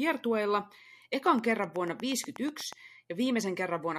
kiertueilla, ekan kerran vuonna 1951 ja viimeisen kerran vuonna